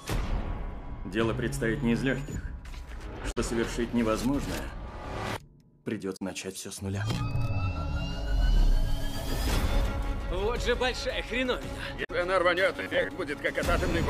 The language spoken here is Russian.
Дело предстоит не из легких. Чтобы совершить невозможное, придется начать все с нуля. Вот же большая хреновина. Если она рванет, эффект будет как от атомной